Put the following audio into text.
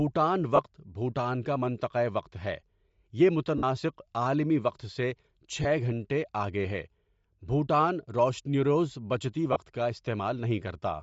بھوٹان وقت بھوٹان کا منطقۂ وقت ہے یہ متناسق عالمی وقت سے چھ گھنٹے آگے ہے بھوٹان روشنیروز بچتی وقت کا استعمال نہیں کرتا.